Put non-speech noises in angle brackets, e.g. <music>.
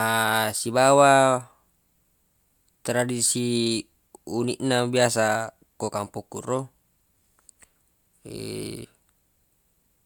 sibawa tradisi uniq na biasa ko kampokku ro <hesitation>